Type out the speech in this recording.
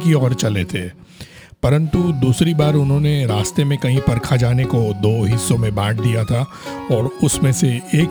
की ओर चले थे परंतु दूसरी बार उन्होंने रास्ते में कहीं पर जाने को दो हिस्सों में बांट दिया था और उसमें से एक